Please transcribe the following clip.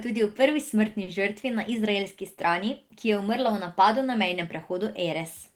tudi o prvi smrtni žrtvi na izraelski strani, ki je umrla v napadu na mejnem prehodu Erez.